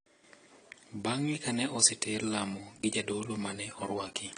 Bng`e ka ne oseter lamo gi jadolo ma ne orwaki.